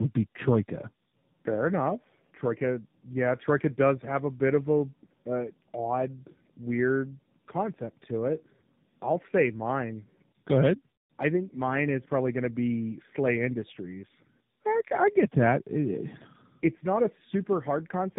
would be Troika. Fair enough. Troika, yeah, Troika does have a bit of a uh, odd, weird concept to it. I'll say mine. Go ahead. I think mine is probably going to be SLA Industries. I, I get that. It, it's not a super hard concept